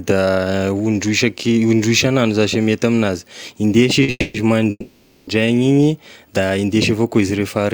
da on-ndroy isaky on-droy isan'andro zashy e mety amin'azy, indesy izy mandraigna igny, da indesy avao koa izy rehefa